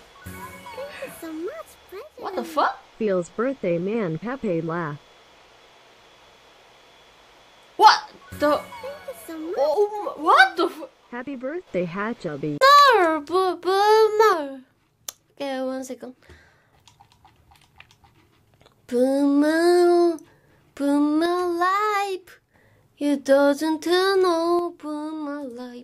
what the fuck? Feels birthday man Pepe laugh. What the? So oh, what the? Happy birthday, HAchubby. No, but, but no. Okay, one second. Puma open my life. You do not turn open my life.